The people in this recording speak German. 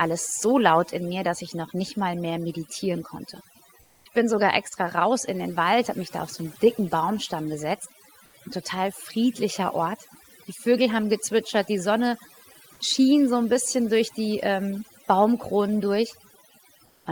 alles so laut in mir, dass ich noch nicht mal mehr meditieren konnte. Ich bin sogar extra raus in den Wald, habe mich da auf so einen dicken Baumstamm gesetzt. Ein total friedlicher Ort. Die Vögel haben gezwitschert, die Sonne schien so ein bisschen durch die ähm, Baumkronen durch. Und